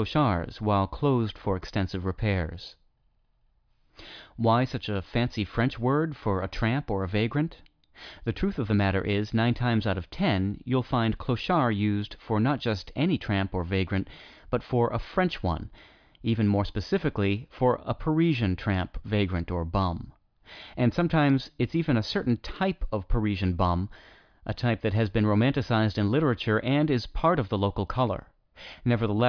clochards while closed for extensive repairs. Why such a fancy French word for a tramp or a vagrant? The truth of the matter is, nine times out of ten, you'll find clochard used for not just any tramp or vagrant, but for a French one, even more specifically, for a Parisian tramp, vagrant, or bum. And sometimes it's even a certain type of Parisian bum, a type that has been romanticized in literature and is part of the local color. Nevertheless,